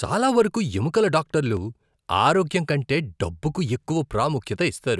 చాలా వరకు ఎముకల డాక్టర్లు ఆరోగ్యం కంటే డబ్బుకు ఎక్కువ ప్రాముఖ్యత ఇస్తారు.